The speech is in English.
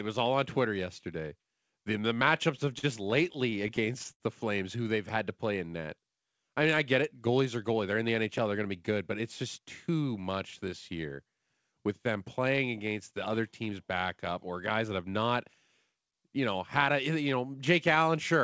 was all on Twitter yesterday. The, the matchups of just lately against the Flames, who they've had to play in net. I mean, I get it. Goalies are goalie. They're in the NHL. They're going to be good, but it's just too much this year with them playing against the other team's backup or guys that have not, you know, had a, you know, Jake Allen, sure.